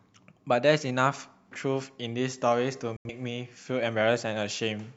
but there is enough truth in these stories to make me feel embarrassed and ashamed